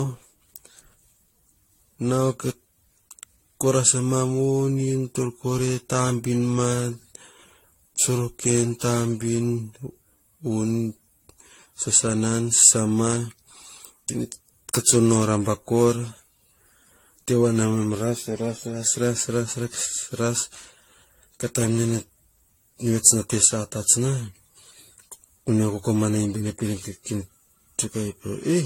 nao ko ras anam voni en tor kore tabin ma soroke voni sasanan, sasama ka tsiono rabakora tevoanavi nemam ras, ras, ras ka ras, ras taim nene vets a tes, to atsot na omio komana imbi pene, tsoe kai peor, "ei" kain tabai vaivi to atats voa nama veni, taim buanavi nene anabu ka ke kurut enu postrin. ttoim nemam rusma kene tao suturam ka kes saka gusa nao, ka vets pa big bukuru rakasa ko toim nemam ras ab abe taim nemam rasma, buko tsiniv rakas to rasma, taim nemam rasras noma noma ras abe amam taunimo ti to ras abe nemam tana po big. Hurit rakaso ka ras abe taim nemam ras nao vasana po naono ko pats bete geve na ko sana ene en gena ap bete gene ena tevoanaa ne mom va ove anaba, kor koma ka op ta tanubunubu ne toe kau pior bom a mutsmuts tomubunub tsara mutsmuts, tamubunubu mutsmuts korame terame tevoa nemam mutsmuts mutsmuts pa eseve, varora noma nabana, to noma ka deva sok ta ko kav tank. Meo taim nemam tenoma en toro nemam vatsoe vakavoem mono kamvui tsemam nao pa garas gaga ras nomano ka vets aseme pa kaovo vonom to anana anan naana kemam va kau pipi, vana vano vana vana buar po pokat, kava kakao pipi toim buanavi nor pe op upas korain po big vonom nemam rasabe ka taim nemam viso, ka tsoe keame po ubam visem, ka ma esve kara mutsmuts ari tauravina to potsinivi, sua vot sasa mema, noma vatana nabana, noma ta vasok ta dede nas ka am kora betere panemam